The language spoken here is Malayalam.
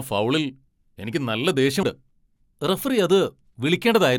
ഫൗളിൽ എനിക്ക് നല്ല ദേഷ്യമുണ്ട്! റഫറി അത് വിളിക്കേണ്ടതായിരുന്നു.